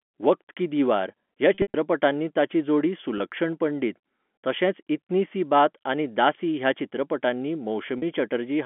वक्त की दीवार ह्या चित्रपटांनी ताची जोडी सुलक्षण पंडित, तशेंच इतनी सी बात आनी दासी ह्या चित्रपटांनी मौशमी चटर्जी